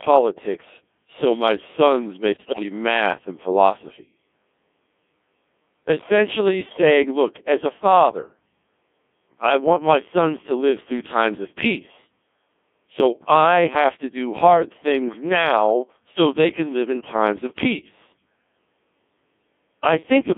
politics so my sons may study math and philosophy." Essentially saying, look, as a father, I want my sons to live through times of peace. So I have to do hard things now so they can live in times of peace. I think